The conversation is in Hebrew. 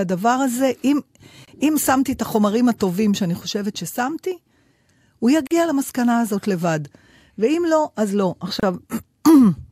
לדבר הזה, אם, אם שמתי את החומרים הטובים שאני חושבת ששמתי, הוא יגיע למסקנה הזאת לבד. ואם לא, אז לא. עכשיו,